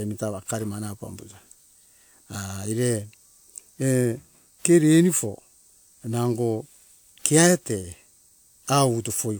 mi da akari mara pambujo ah ire err keri anifo nango keaite awuto foe